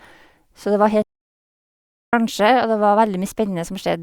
Så det var helt bransje, og det var veldig mye spennende som skjedde.